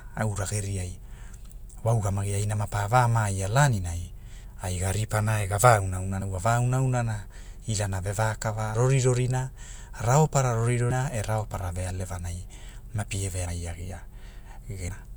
aura geriai, wa ugamagi aina ma pa va maaia laninai, ai ga ripana e gava aunaaunana ga vaauna aunana, ilana veva kava rorirorina, raopara roriroring e raopara vealevanai, na pie veamai agia, gena